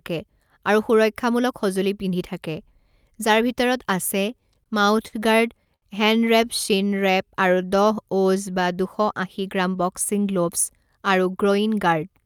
থাকে আৰু সুৰক্ষা মূলক সঁজুলি পিন্ধি থাকে যাৰ ভিতৰত আছে mouthguard hand wrap shin wrap আৰু দহ অ'জ বা দুশ আশী গ্ৰাম বক্সিং গ্লোভচ আৰু গ্ৰৌইন গাৰ্ড।